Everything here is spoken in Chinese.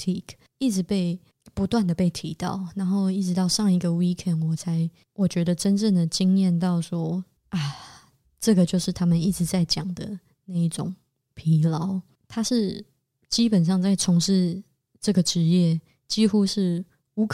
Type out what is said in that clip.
fatigue 一直被。不断的被提到，然后一直到上一个 weekend 我才我觉得真正的惊艳到说啊，这个就是他们一直在讲的那一种疲劳，它是基本上在从事这个职业几乎是无